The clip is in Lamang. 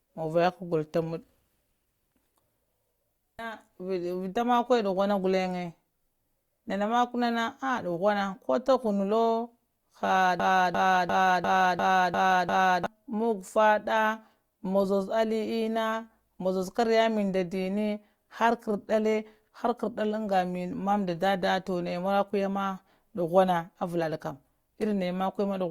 muvaya ka a gullenge nana makuwamana a duhuna koh tahunolowo na ha mugg la fadda mbazozowo alli enna mbazozowo kariya mini nda dinni har kardada har kardadlang anga mama nda dada. a toh naya makuya ma duluna avala yadd kam irin noya makurya ma